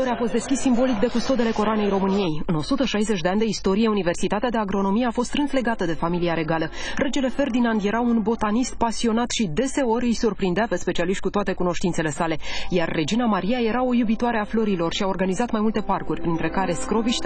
a fost deschis simbolic de custodele coroanei României. În 160 de ani de istorie, Universitatea de Agronomie a fost strâns legată de familia regală. Regele Ferdinand era un botanist pasionat și deseori îi surprindea pe specialiști cu toate cunoștințele sale. Iar regina Maria era o iubitoare a florilor și a organizat mai multe parcuri, printre care Scroviștea,